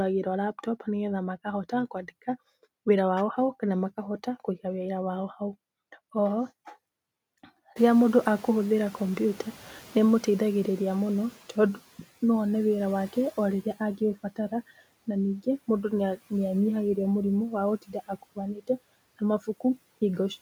magũragĩrwo laptop, nĩgetha makahota kwandĩka wĩra wao ho, kana makahota kũiga wĩra wao hau. Oho, rĩrĩa mũndũ akũhũthĩra kompiuta, nĩ ĩmũteithagĩrĩria mũno, tondũ no one wĩra wake o rĩrĩa angĩũbatara, na ningĩ mũndũ nĩ anyihagĩrio mũrigo wa gũtinda akuanĩte na mabuku hingo